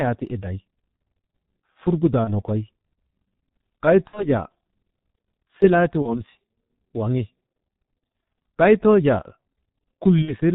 sayaa ti iday furgudaa nokoy, kay jaa silaa ti wamsi waŋi kay too jaa kulisir